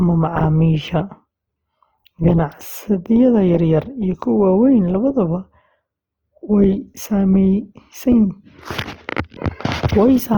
ama macaamiisha. Ganacsiyada yaryar iyo kuwa waaweyn labadaba way